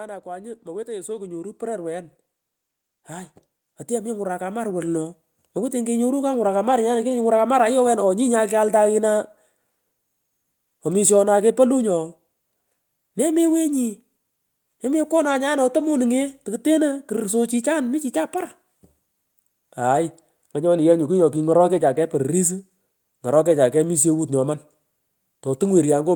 nyana kwangu mowetoynye so kunyoru poror wen aay otuyemi ngurakanar woluno mowetonye kenyeru kangurakamar nyana lenchu ngurakanar ayo weno nyi nyakalta aghinia omishonay kepolungio yemewengi nemukono nyano oto mpnunge tokuteno kirusyot chichan, mi chichan par, aay ngonyoni yenyu kung nyokingorekecha kegh pororis. ngorokecha kegh mishewut nyoman totung werianga